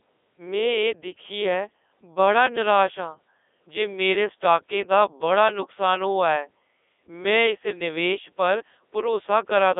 में एह् दिक्खियै बड़ा निराश आं जे मेरे स्टॉकें दा बड़ा नुकसान होआ ऐ। में इस नवेश पर भरोसा करा